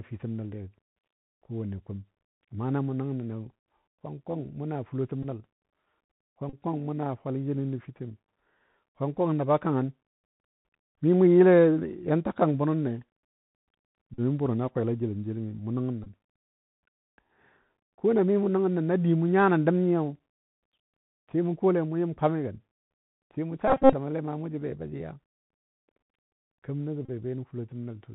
fitəm nəlle, kowanne kum, amma na mʊ nəngəniyo kwang kwang mʊ na fulotəm nəl, kwang kwang mʊ na muna fwali. jənɔ nəfitəm, kwang kwaang nəba kangən. Mi mʊ yɨle yan ta kang burunne, domin burunɔ a kwel a jeləm jeləmi mʊ nəngə nən. Kona mi mʊ nəngən nən na di mʊ nya nən dəm nyɨyo sai mʊ kole mʊ yɨm kwamigən. Sai mʊ saa fatəmole ma mʊ ja be ba jə ya. Kemənɔ gə be be nən fulotəm nəl